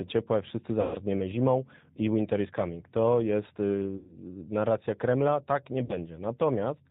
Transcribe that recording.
ciepła, wszyscy zamarzniemy zimą i winter is coming. To jest y, narracja Kremla, tak nie będzie. Natomiast